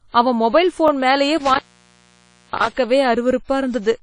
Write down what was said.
அவன் mobile phone மேலயே பார்க்கவே அருவருப்பா இருந்தது.